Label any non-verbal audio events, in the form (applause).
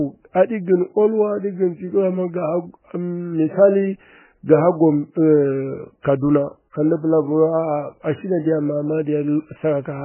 aɗigan ol wa aɗi gan tsi kicar wa amma (hesitation) nga misali ga (hesitation) kaduna kadi pila apir mamadiya ashina saka ki